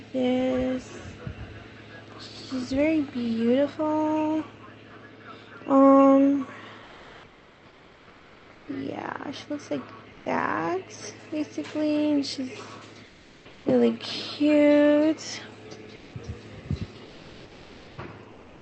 this. She's very beautiful. Um Yeah, she looks like that basically and she's really cute.